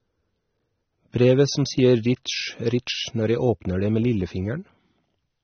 Brevet som sier ritsj, ritsj når jeg åpner det med lillefingeren?